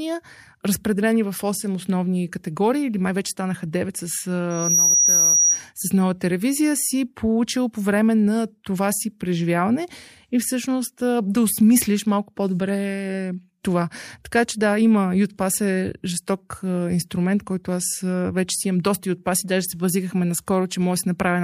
разпределени в 8 основни категории, или май вече станаха 9 с новата, с новата ревизия, си получил по време на това си преживяване и всъщност да осмислиш малко по-добре това. Така че да, има UTPAS е жесток а, инструмент, който аз а, вече си имам доста отпаси, Даже се базикахме наскоро, че може да си направя една